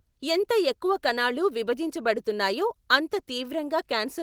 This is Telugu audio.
ఎంత ఎక్కువ కణాలు విభజింపబడుతున్నాయో, అంత తీవ్రంగా క్యాన్సర్